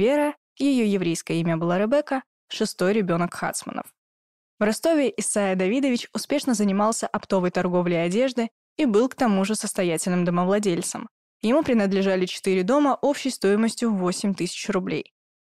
Вера, ее еврейское имя было Ребекка, шестой ребенок Хацманов. В Ростове Исаия Давидович успешно занимался оптовой торговлей одежды и был к тому же состоятельным домовладельцем. Ему принадлежали четыре дома общей стоимостью 8 тысяч рублей.